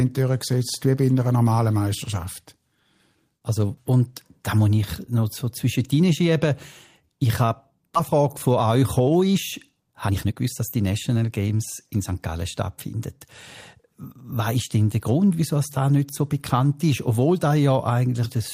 durchgesetzt, wie bei einer normalen Meisterschaft. Also, und da muss ich noch so zwischendrin schieben. Ich habe Anfrage von euch gekommen ist, habe ich nicht gewusst, dass die National Games in St. Gallen stattfindet. Was ist denn der Grund, wieso es da nicht so bekannt ist, obwohl da ja eigentlich das